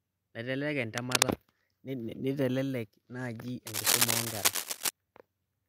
Kitelelek entamata nitelelek najii enkisuma oo nkera